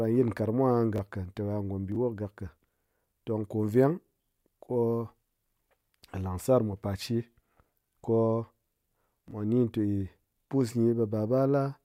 kɨran yit karang mwa aha gak ka te ha gombi wok aha gak ka, tong ko veng ko- ha langsarmwa parche ko-o mwa ni ta e pus gyi ɓe baba la